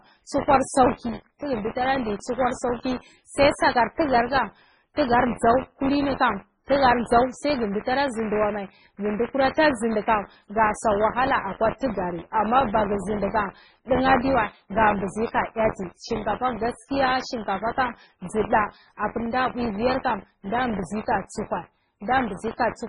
puar zauki ku dva di tsuhuyar sauki sau saka tukrza tukar tzaw ini kam tzau sai ku dara sowiwa mai dukura adi sinikam ka sawahala tukmri kusiwikam ka sa wahala akov tukuri maku sinikam dukya adiwa kapisi ka adi amna kaskiya amma kam tsuda abor da uwa fiyar kam da bigi ka tjuhaye da biji ka tzuhawa